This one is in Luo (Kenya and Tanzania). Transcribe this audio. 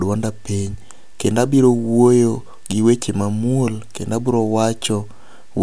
duonda piny kendo abiro wuoyo gi weche mamuol kendo abro wacho